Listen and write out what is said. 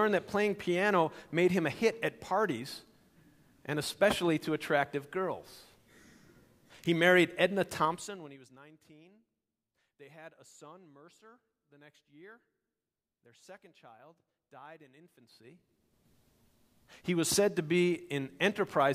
that playing piano made him a hit at parties and especially to attractive girls. He married Edna Thompson when he was 19. They had a son, Mercer, the next year. Their second child died in infancy. He was said to be an enterprising